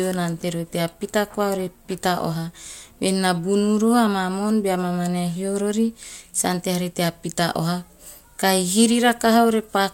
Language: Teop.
na ante rori tea pita koa ore pita oha. Nabunu roho a moon bea ma manae hio rori sa ante haari tea pita oha, kahi hiri rakaha hu